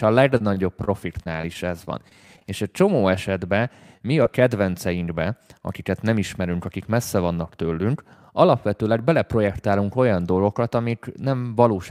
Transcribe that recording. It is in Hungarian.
a legnagyobb profitnál is ez van. És egy csomó esetben mi a kedvenceinkbe, akiket nem ismerünk, akik messze vannak tőlünk, alapvetőleg beleprojektálunk olyan dolgokat, amik nem